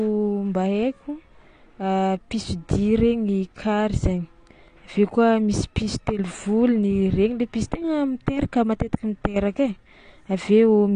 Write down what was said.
mba haiko: pisodia regny kary zany, avy eo koa misy piso telo volony, regny le piso tegna miteraka matetiky miteraka ai, avy eo